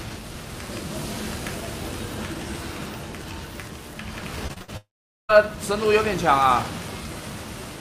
得神炉有点强啊？